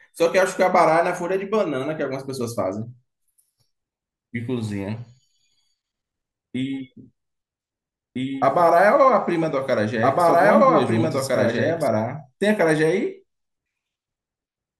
Só que eu acho que a bará é na folha de banana que algumas pessoas fazem e cozinham. E a bará é a prima do acarajé, que só vão as duas juntas, acarajé e abará. Tem acarajé aí?